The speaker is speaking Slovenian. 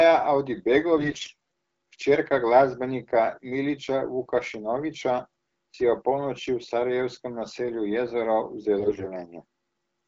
Avdibegović, hčerka glasbenika Milića Vukašinovića, si je ob polnoči v sarajevskem naselju Jezero vzela življenja.